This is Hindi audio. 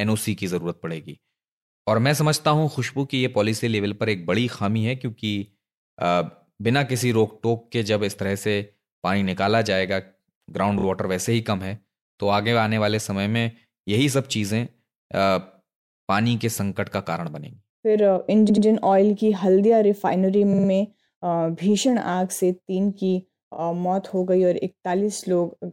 एनओसी की ज़रूरत पड़ेगी और मैं समझता हूँ खुशबू की ये पॉलिसी लेवल पर एक बड़ी खामी है क्योंकि बिना किसी रोक टोक के जब इस तरह से पानी निकाला जाएगा ग्राउंड वाटर वैसे ही कम है तो आगे आने वाले समय में यही सब चीज़ें पानी के संकट का कारण बनेंगी फिर इंजन ऑयल की हल्दिया रिफाइनरी में भीषण आग से तीन की मौत हो गई और 41 लोग